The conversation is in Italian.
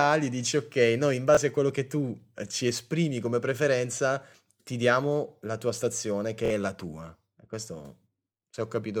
dici ok, noi in base a quello che tu eh, ci esprimi come preferenza, ti diamo la tua stazione che è la tua. E questo, se ho capito